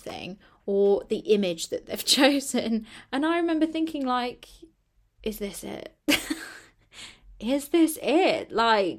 something or the image that they've chosen. And I remember thinking, like, is this it? is this it? Like,